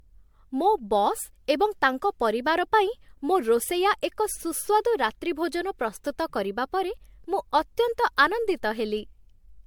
ମୋ ବସ୍ ଏବଂ ତାଙ୍କ ପରିବାର ପାଇଁ ମୋ ରୋଷେୟା ଏକ ସୁସ୍ୱାଦୁ ରାତ୍ରିଭୋଜନ ପ୍ରସ୍ତୁତ କରିବା ପରେ ମୁଁ ଅତ୍ୟନ୍ତ ଆନନ୍ଦିତ ହେଲି।